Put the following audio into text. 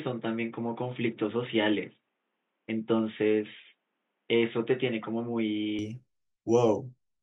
son también como conflictos sociales. Entonces, eso te tiene como muy, wow.